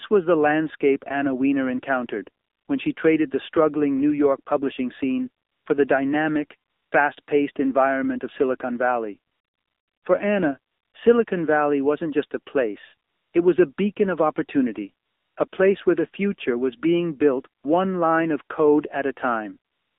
was the landscape Anna Wiener encountered when she traded the struggling New York publishing scene for the dynamic, fast-paced environment of Silicon Valley. For Anna, Silicon Valley wasn't just a place, it was a beacon of opportunity, a place where the future was being built one line of code at a time.